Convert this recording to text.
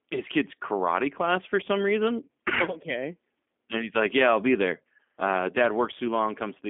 his kid's karate class for some reason. Oh, okay. And he's like, "Yeah, I'll be there." Uh, dad works too long, comes to the